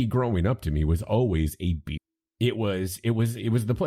growing up to me, was always a beer It was, it was, it was the place.